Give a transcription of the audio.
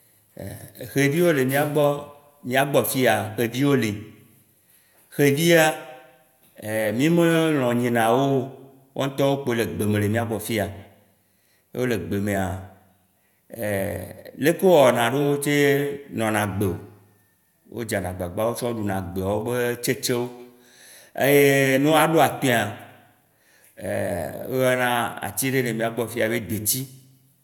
Xeviwo le miagbɔ, miagbɔ fiya xeviwo le, xeviwoa mimelɔ̃ ynina wo, woawo ŋtɔwo kpoe le gbeme le miagbɔ fiya. No le gbemea, leke wo wɔna ɖo tse nɔna gbeo? Wo dzana gbagba gbagba wotsɔ ɖuna gbeawo be tsetsewo eye no woaɖo atɔ̃ea woyɔna ati ɖe le miagbɔ fiya be deti.